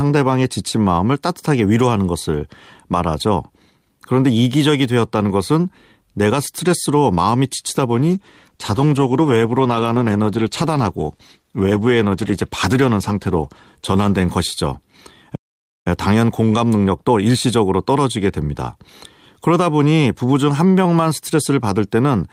상대방의 지친 마음을 따뜻하게 위로하는 것을 말하죠. 그런데 이기적이 되었다는 것은 내가 스트레스로 마음이 지치다 보니 자동적으로 외부로 나가는 에너지를 차단하고 외부의 에너지를 이제 받으려는 상태로 전환된 것이죠. 당연 공감 능력도 일시적으로 떨어지게 됩니다. 그러다 보니 부부 중 한 명만 스트레스를 받을 때는